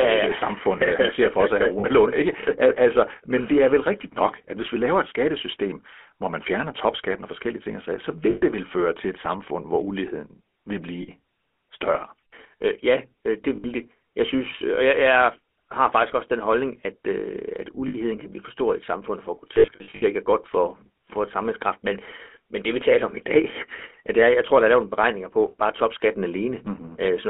ja, ja. samfund, øh, han ser for sig her Rune Lund. Ikke? Al- altså, men det er vel rigtigt nok, at hvis vi laver et skattesystem, hvor man fjerner topskatten og forskellige ting og sager, så vil det vil føre til et samfund, hvor uligheden vil blive større. Øh, ja, øh, det vil det. Jeg synes, øh, og jeg, jeg har faktisk også den holdning, at, øh, at uligheden kan blive for stor i et samfund for grotesk, og det synes jeg ikke er godt for, for et samfundskraft, men men det vi taler om i dag, at det er, jeg tror, der er lavet nogle beregninger på, bare topskatten alene. Mm-hmm. Øh, så